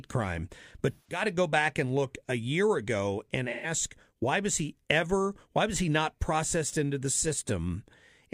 crime, but to go back and look a year ago and ask why was he ever why was he not processed into the system?